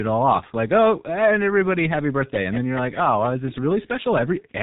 it all off like oh and everybody happy birthday and then you're like oh is this really special every